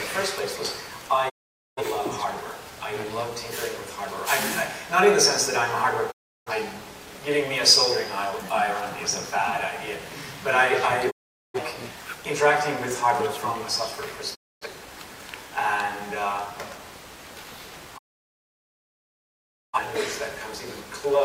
the first place was I love hardware. I love tinkering with hardware. I, I, not in the sense that I'm a hardware I, giving me a soldering iron is a bad idea. But I, I like interacting with hardware from a software perspective. And uh, language that comes even